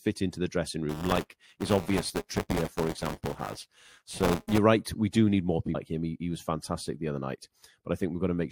fit into the dressing room, like is obvious that Trippier, for example, has. So you're right, we do need more people like him. He, he was fantastic the other night, but I think we've got to make